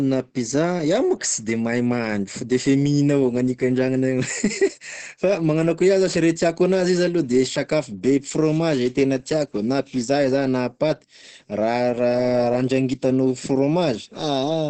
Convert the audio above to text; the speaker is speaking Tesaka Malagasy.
na pizza, iao mako tsy de mahay mahandro fa defe mihina avao gn'aniko andragnonay gn'ao fa magnano akoa iao zash re e tiako anazy izy aloa de sakafo be frômazy e tena tiako e, na pizza iza na paty ra- ra- raha andrangitanao frômazy, ah ah